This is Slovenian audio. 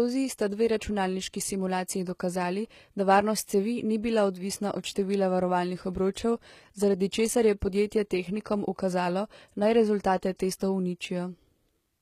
sta dve računalniški simulaciji dokazali, da varnost cevi ni bila odvisna od števila varovalnih obročev, zaradi česar je podjetje tehnikom ukazalo, naj rezultate testov uničijo.